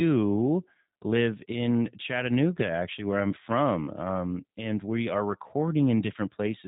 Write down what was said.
you live in Chattanooga, actually, where I'm from. Um, and we are recording in different places